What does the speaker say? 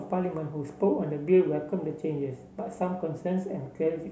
Parliament who spoke on the bill welcome the changes but some concerns and